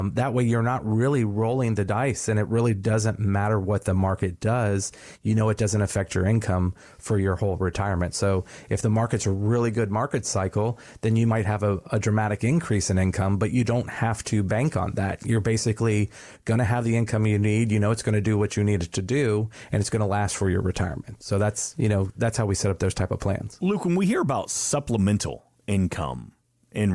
that way you're not really rolling the dice and it really doesn't matter what the market does. You know, it doesn't affect your income for your whole retirement. So, if the market's a really good market cycle, then you might have a, a dramatic increase in income, but you don't have to bank on that. You're basically going to have the income you need. You know, it's going to do what you need it to do and it's going to last for your retirement. So that's you know that's how we set up those type of plans. Luke, when we hear about supplemental income in